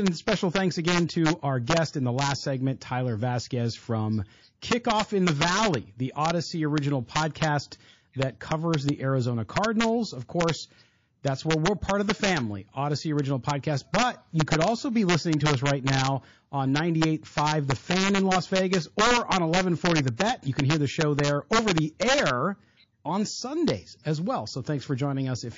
Special thanks again to our guest in the last segment, Tyler Vasquez from Kickoff in the Valley, the Odyssey original podcast that covers the Arizona Cardinals. Of course, that's where we're part of the family, Odyssey Original Podcast. But you could also be listening to us right now on 98.5 The Fan in Las Vegas or on 1140 The Bet. You can hear the show there over the air on Sundays as well. So thanks for joining us if